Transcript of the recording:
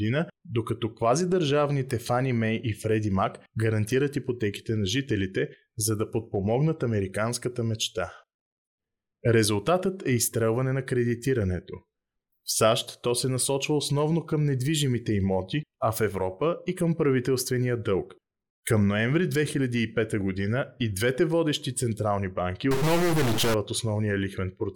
година, докато квазидържавните Фани Мей и Фреди Мак гарантират ипотеките на жителите, за да подпомогнат американската мечта. Резултатът е изстрелване на кредитирането. В САЩ то се насочва основно към недвижимите имоти, а в Европа и към правителствения дълг – към ноември 2005 година и двете водещи централни банки отново увеличават основния лихвен